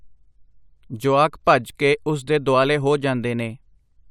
ਜੁਆਕ ਭੱਜ ਕੇ ਉਸ ਦੇ ਦੁਆਲੇ ਹੋ ਜਾਂਦੇ ਨੇ.